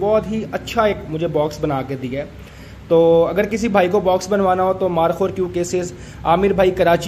बहुत ही अच्छा एक मुझे बॉक्स बना के दिया है तो अगर किसी भाई को बॉक्स बनवाना हो तो मारखोर क्यू केसेस आमिर भाई कराची